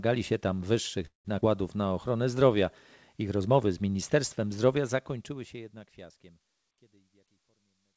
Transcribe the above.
domagali się tam wyższych nakładów na ochronę zdrowia. Ich rozmowy z Ministerstwem Zdrowia zakończyły się jednak fiaskiem. Kiedy i w jakiej formie